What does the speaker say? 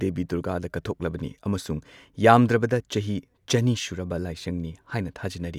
ꯗꯦꯕꯤ ꯗꯨꯔꯒꯥꯗ ꯀꯠꯊꯣꯛꯂꯕꯅꯤ ꯑꯃꯁꯨꯡ ꯌꯥꯝꯗ꯭ꯔꯕꯗ ꯆꯍꯤ ꯆꯅꯤ ꯁꯨꯔꯕ ꯂꯥꯏꯁꯪꯅꯤ ꯍꯥꯏꯅ ꯊꯥꯖꯅꯔꯤ꯫